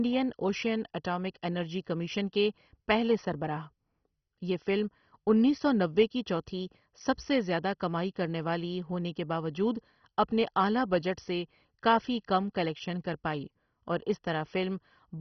Indian ocean atomic energy commission کے پہلے سربراہ یہ فلم انيس سو نوّے کی چوتھی سب سے زیادہ کمائی کرنے والے ہونے کے باوجود اپنے اعلیٰ بجٹ سے کافی کم کلیکشن کر پائی اور اس طرح فلم